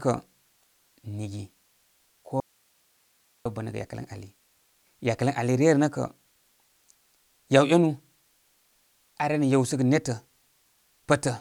nəkə nigi ko Arew bənəgə yakəl ən ali. Yakəl ən ali ryə rə nə kə, yaw énu aa re ren yewsəgə nétə pətə,